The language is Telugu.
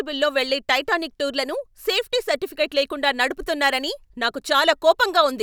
వెళ్ళే టైటానిక్ టూర్లను సేఫ్టీ సర్టిఫికేట్ లేకుండా నడుపుతున్నారని నాకు చాలా కోపంగా ఉంది.